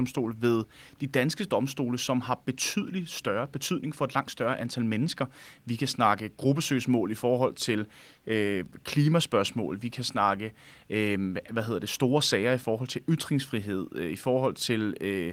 ved de danske domstole, som har betydelig større betydning for et langt større antal mennesker. Vi kan snakke gruppesøgsmål i forhold til øh, klimaspørgsmål, vi kan snakke øh, hvad hedder det, store sager i forhold til ytringsfrihed, øh, i forhold til øh,